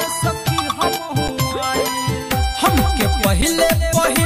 सखी हम हमके पहले पहल